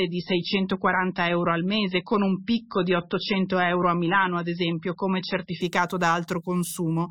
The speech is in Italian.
di 640 euro al mese con un picco di 800 euro a Milano ad esempio come certificato da altro consumo.